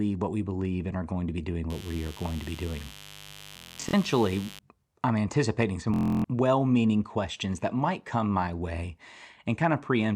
what we believe and are going to be doing what we are going to be doing. Essentially, I'm anticipating some well meaning questions that might come my way and kind of